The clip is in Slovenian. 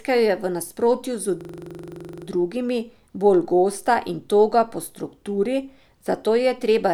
redkev je v nasprotju z drugimi bolj gosta in toga po strukturi, zato jo je treba